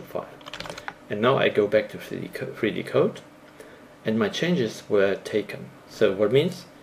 file and now I go back to 3D, co 3D Coat and my changes were taken so what means